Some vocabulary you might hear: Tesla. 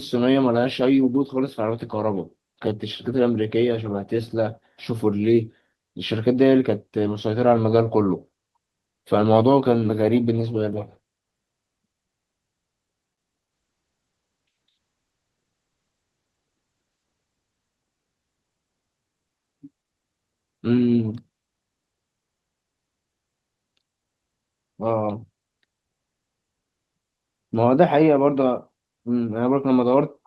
الصينية ملهاش أي وجود خالص في عربيات الكهرباء كانت الشركات الأمريكية شبه تسلا شوفورليه الشركات دي هي اللي كانت مسيطرة على المجال كله فالموضوع كان غريب بالنسبة لي أمم آه ما هو ده حقيقة برضه أمم، أنا برضه لما دورت